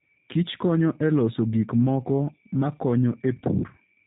Kich konyo e loso gik moko makonyo e pur.